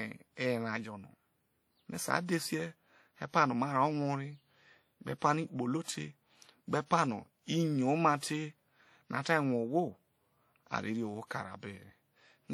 ye erao jo no me sai dhese epano ma ro rue erie, gbe epoino i kpolo te gbe epano i yoma tei no ate rue ohwo a ro rri ohwo kare abe